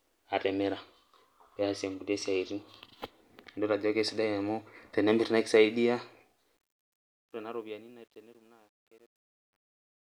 atimira , peasie nkulie siatin , nidol ajo kisidai amu tenemir naa kisaidia ore nena ropiyiani tenetum naa keret toonkulie,